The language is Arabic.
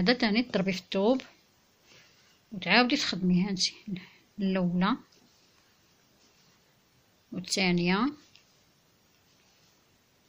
تاني تضربي في الثوب وتعاودي تخدميها انت الاولى والثانية